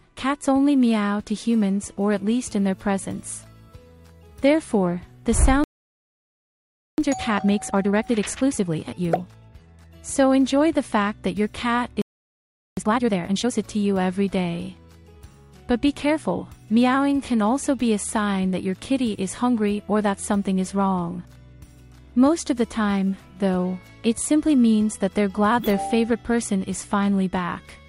cats only meow to humans or at least in their presence. Therefore, the sounds your cat makes are directed exclusively at you. So enjoy the fact that your cat is glad you're there and shows it to you every day. But be careful, meowing can also be a sign that your kitty is hungry or that something is wrong. Most of the time, though, it simply means that they're glad their favorite person is finally back.